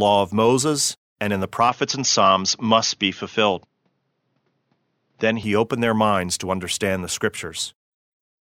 law of Moses and in the prophets and Psalms must be fulfilled. Then he opened their minds to understand the Scriptures.